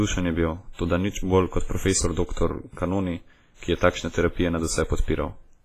navdušen je bil, toda nič bolj kot profesor doktor Kanoni, ki je takšne terapije nadvse podpiral.